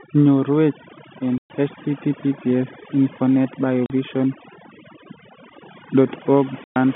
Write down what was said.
nyorwet: https://infonet-biovision.org/plant_pests